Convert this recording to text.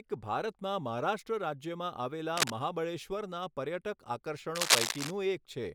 ભારતમાં મહારાષ્ટ્ર રાજ્યમાં આવેલા મહાબળેશ્વરના પર્યટક આકર્ષણો પૈકીનું એક છે.